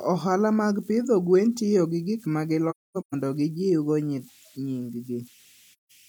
ohala mag pidho gwen tiyo gi gik ma giloso mondo gijiwgo nyinggi.